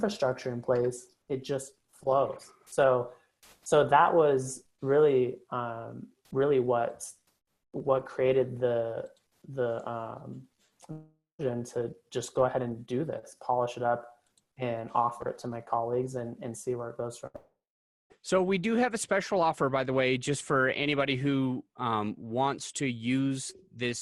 infrastructure in place, it just flows. So, so that was really, um, really what what created the the um, decision to just go ahead and do this, polish it up, and offer it to my colleagues, and and see where it goes from So we do have a special offer, by the way, just for anybody who um, wants to use this